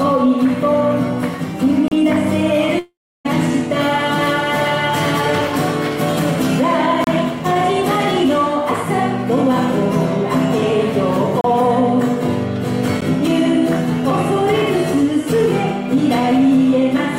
う一歩踏み出せる